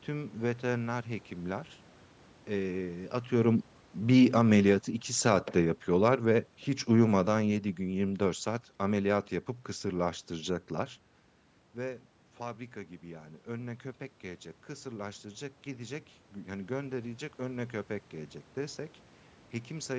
tüm veteriner hekimler Ee, atıyorum bir ameliyatı 2 saatte yapıyorlar ve hiç uyumadan 7 gün 24 saat ameliyat yapıp kısırlaştıracaklar. Ve fabrika gibi yani önüne köpek gelecek, kısırlaştıracak, gidecek yani gönderilecek önüne köpek gelecek desek hekim